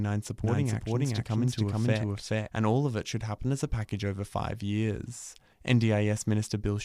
supporting actions to come into effect, and all of it should happen as a package over five years. NDIS Minister Bill